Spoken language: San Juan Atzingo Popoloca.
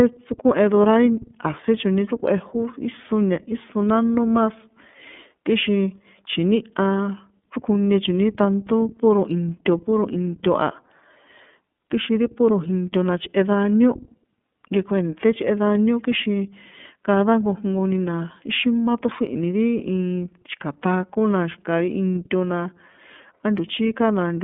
tssókohe durar ri a̱sén choni chrókꞌuejó íso ña̱ íso nánó más, kixin chji̱nihá chrokjonie choni ri tnato puro into puro into a, kixin ri puro jinto la chꞌe dañó, nkekuènṭé chꞌe daño kixin, kada nkojnkoni na íxin má ṭóxríhi̱ni ri ich xi̱ka ṭako na xi̱ka into na, á nto chíká na